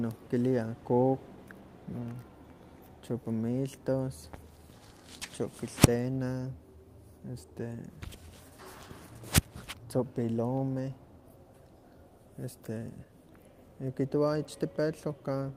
nohkiliah kokoh, chopamiltos, chokiltenah, este tzopilomeh, este kihtowa ich tepetl ohka